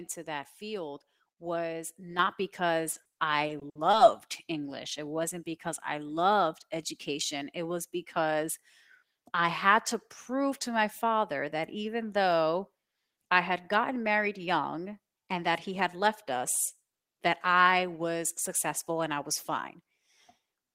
into that field was not because I loved English. It wasn't because I loved education. It was because I had to prove to my father that even though I had gotten married young and that he had left us, that I was successful and I was fine.